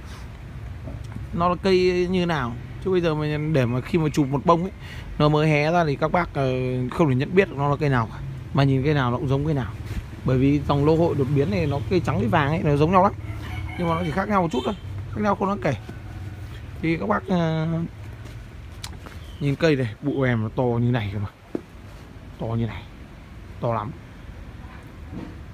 nó là cây như nào chứ bây giờ mình để mà khi mà chụp một bông ấy nó mới hé ra thì các bác ờ, không thể nhận biết nó là cây nào cả mà nhìn cây nào nó cũng giống cây nào bởi vì dòng lô hội đột biến này nó cây trắng với vàng ấy nó giống nhau lắm nhưng mà nó chỉ khác nhau một chút thôi khác nhau không đáng kể thì các bác ờ, nhìn cây này bụi em nó to như này cơ mà to như này to lắm